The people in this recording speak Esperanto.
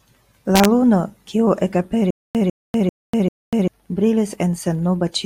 La luno, kiu ekaperis brilis en sennuba